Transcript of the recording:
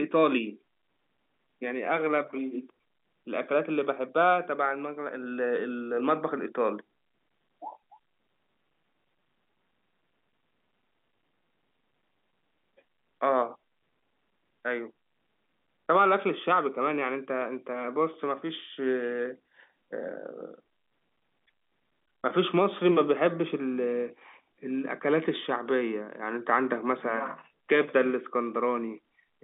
الإيطالي يعني أغلب ال- الأكلات اللي بحبها تبع المغل... ال- ال- المطبخ الإيطالي آه أيوه طبعا الأكل الشعبي كمان يعني أنت أنت بص مفيش آه، آه، مفيش مصري ما بيحبش ال... الأكلات الشعبية يعني أنت عندك مثلا كبدة الإسكندراني